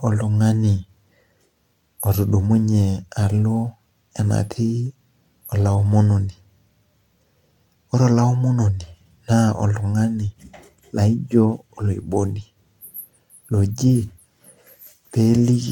oltung'ani otudumunye alo enatii olaomononi. Ore olaomononi naa oltung'ani laijo oloiboni loji peeliki